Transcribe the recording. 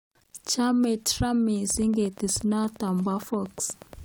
Chame Trump missing ketesyento bo Fox